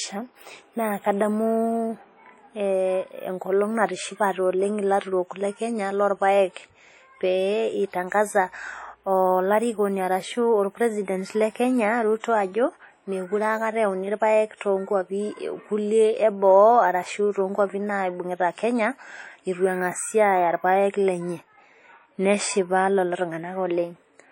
pisha, naa kadamu enkolong' natishipate oleng' ilaturok le Kenya loorpaek, pee itangasa olarikoni ashu olpresident le Kenya Ruto ajo, mekure euni irpaek toonkuapi kulie eboo arashu toonkuapi naibungita Kenya itu engasi aaya irpaek lenye. Neshipa lelo tunganak oleng'.